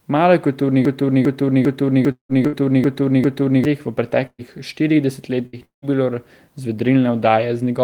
Malo je kulturnih katerih v preteklih štirih desetletjih bilo razvedrilne oddaje z